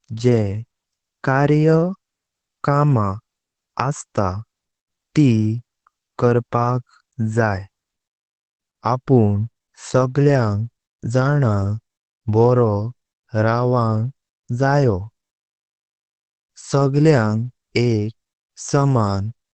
जेह कार्य कामा असत ति करपाक जाइ, अपुन सगळ्या जनक बरो रवोंग जयो। सगळ्यांक एक समान